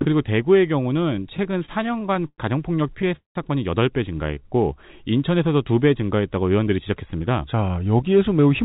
그리고 대구의 경우는 최근 4년간 가정폭력 피해 사건이 8배 증가했고 인천에서도 2배 증가했다고 의원들이 지적했습니다. 자, 여기에서 매우